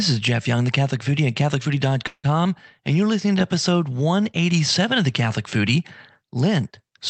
This is Jeff Young, the Catholic Foodie at CatholicFoodie.com, and you're listening to episode 187 of The Catholic Foodie Lent,